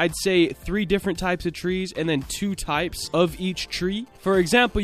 I'd say three different types of trees and then two types of each tree. For example,